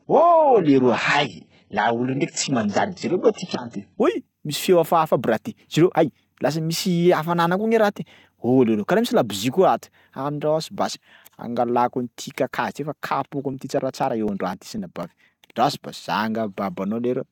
Oh leroa hay! laolo iny ndraiky tsy manjary jereo moa ty trano ty, oy misy feo hafahafa aby raha ty. Jereo, ay! lasa misy hafanana ko ne raha ty. Oh leroa karaha misy labozia koa ato, andraso basy angalako an'ty kakazo ty fa kapohiko am'ty tsaratsara io androany ty sanabavy, ndraso basy za nga babanao leroa.